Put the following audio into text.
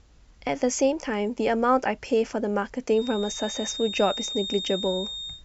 at the same time the amount I pay for the marketing from A successful job is negligible